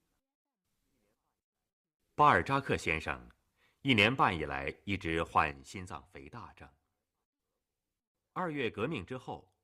巴尔扎克先生一年半以来一直患心脏肥大症。二月革命之后，